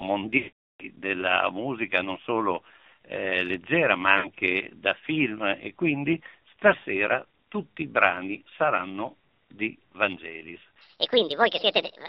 mondiali della musica, non solo eh, leggera ma anche da film e quindi stasera tutti i brani saranno di Vangelis. E quindi voi che siete,